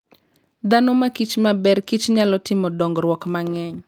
Dhano makich maber Kich nyalo timo dongruok mang'eny.